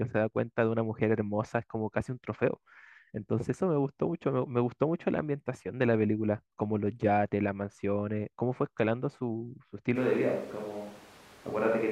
se da cuenta de una mujer hermosa, es como casi un trofeo. Entonces eso me gustó mucho, me, me gustó mucho la ambientación de la película, como los yates, las mansiones, cómo fue escalando su, su estilo de vida, como acuérdate que